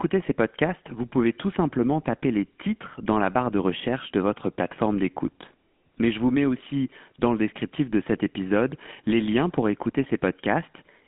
écouter ces podcasts, vous pouvez tout simplement taper les titres dans la barre de recherche de votre plateforme d'écoute. Mais je vous mets aussi dans le descriptif de cet épisode les liens pour écouter ces podcasts